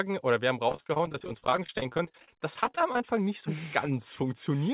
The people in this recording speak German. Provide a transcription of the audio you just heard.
oder wir haben rausgehauen, dass ihr uns Fragen stellen könnt. Das hat am Anfang nicht so ganz funktioniert.